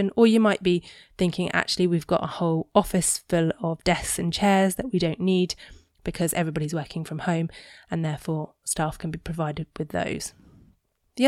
or you might be thinking, actually, we've got a whole office full of desks and chairs that we don't need because everybody's working from home and therefore staff can be provided with those. The